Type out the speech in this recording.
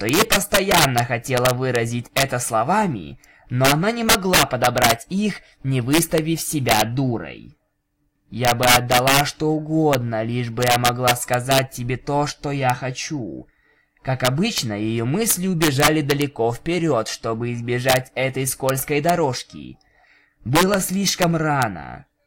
ей постоянно хотела выразить это словами – но она не могла подобрать их, не выставив себя дурой. Я бы отдала что угодно, лишь бы я могла сказать тебе то, что я хочу. Как обычно, ее мысли убежали далеко вперед, чтобы избежать этой скользкой дорожки. Было слишком рано,